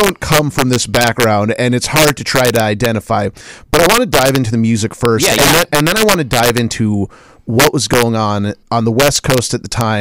don't come from this background and it's hard to try to identify, but I want to dive into the music first yeah, and yeah. then and then I want to dive into what was going on on the West Coast at the time